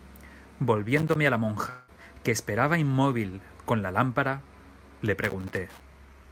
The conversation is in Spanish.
volviéndome a la monja, que esperaba inmóvil con la lámpara , le pregunté: